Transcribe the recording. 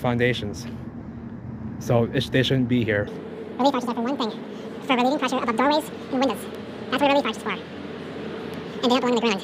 foundations. So they shouldn't be here. Relief arches are for one thing, for relieving pressure above doorways and windows. That's what a relief arch is for. And they don't belong on the ground,